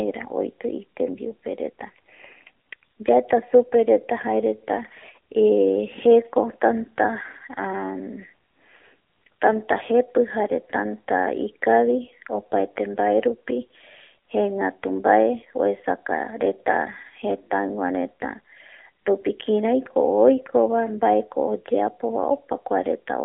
negra oiti itembiupe reta, yaeta supe reta jae retaeh jeko tatajepi jare, tata ikavi ,opaete bae rupi, jegatu nbae uesaka reta nbae jetaigua rupiko kiraiko oikoba, baekomoyeapo ba opa bae